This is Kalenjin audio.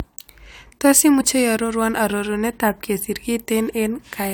Tos' imuche iaroruon arorunetap kesir kiten eng'